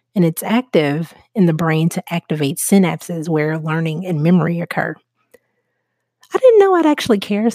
and it's active in the brain to activate synapses where learning and memory occur. I didn't know I'd actually care